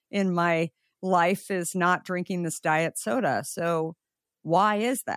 in my life is not drinking this diet soda. So why is